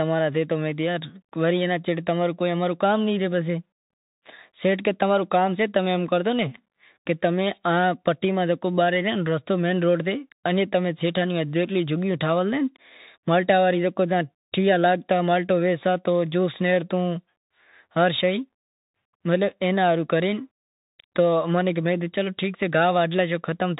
اماں رو کام نیں تھے پسے، سیٹھ کہے تمیں ایم کرو کہ پٹی ماں زکو رستو سے اینے جیتلیوں جھگیوں ٹھاول ایں، مطلب اینا ہاروں کرے میں کہیو چلو ٹھیک سے گاہ واڈھے لاشوں ختم